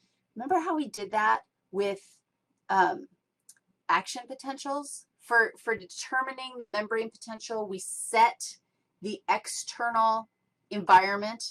Remember how we did that with um, action potentials? For, for determining the membrane potential, we set the external environment,